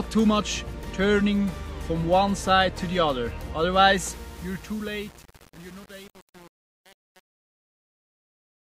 too much turning from one side to the other. Otherwise you're too late and you're not able to extend, you're not able to bend.